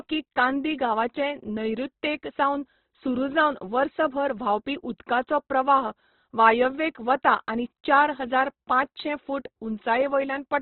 की कांदी गांवाचे नैऋत्येक सावन सुरू जावन वर्सभर व्हांवपी उदकाचो प्रवाह, वायव्येक वता आनी चार हजार पांचशे फूट उंचाये वयल्यान